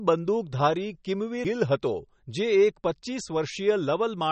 બંદૂકધારી કિમવીર ગિલ હતો જે એક પચીસ વર્ષીય લવલ